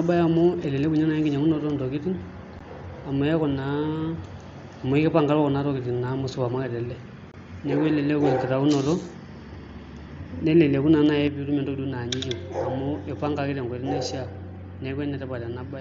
enabaye amu eleleku naai ninye enkinyiang'unoto oontokiti amu eeku naa amu ekipangaro kuna tokiting' amu supermarket ele neeku elelek enkitaunoto neleleku naa naai pee itum entoki naa ninye iyieu amu ipangaki tenkoitoi naishiaa neeku enetipat enabaye